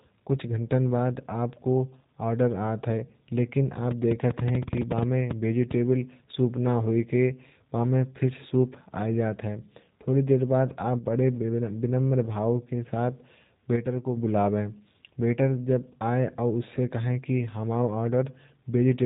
कुछ घंटों बाद आपको ऑर्डर आता है। लेकिन आप देखते हैं कि वहाँ वेजिटेबल सूप न होकर फिश सूप आ जाता है। थोड़ी देर बाद आप बड़े विनम्र भाव के साथ वेटर को बुलाएं। वेटर जब आएं तो उनसे कहें कि हमारा ऑर्डर वेजिटेबल